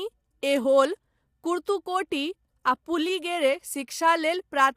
ऐहोल, कुर्तुकोटी, आ पुलिगेरे, शिक्षा लेल